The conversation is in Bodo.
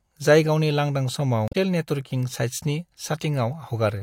जाय गावनि लांदां समआव स'शियेल नेटवर्किं साइट्सनि चैटिंआव हगारो।